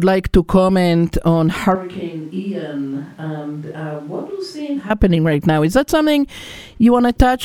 like to comment on Hurricane Ian and uh, what we're seeing happening right now. Is that something you want to touch